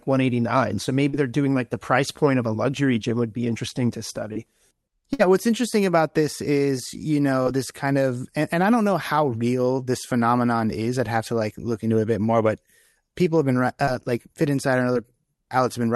189. So maybe they're doing like the price point of a luxury gym would be interesting to study. Yeah, what's interesting about this is, you know, this kind of and, and I don't know how real this phenomenon is. I'd have to like look into it a bit more, but people have been uh, like Fitt Insider and other outlets have been